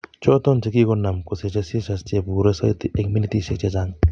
Choton chekikonam kosiche seizures cheburee soiti eng' minitisiek chechang'